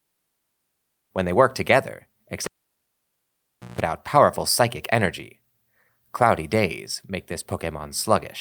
When they work together, out powerful psychic energy. Cloudy days make this Pokemon sluggish.